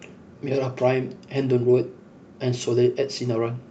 MeraPrime Hendon Road and Soleil at Sinaran